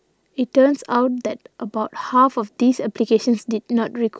it turns out that about half of these applications did not